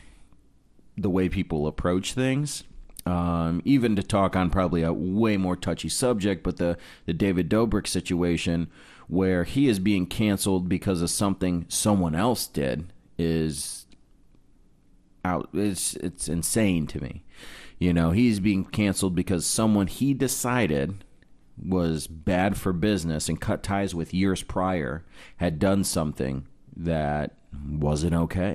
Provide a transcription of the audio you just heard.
the way people approach things um, even to talk on probably a way more touchy subject, but the, the David Dobrik situation where he is being canceled because of something someone else did is out it's it's insane to me. You know, he's being canceled because someone he decided was bad for business and cut ties with years prior had done something that wasn't okay.